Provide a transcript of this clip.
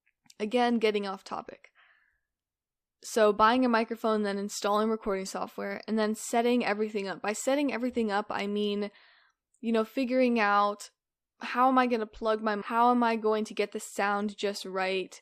Again, getting off topic. So, buying a microphone, then installing recording software, and then setting everything up. By setting everything up, I mean, you know, figuring out how am I going to plug my How am I going to get the sound just right?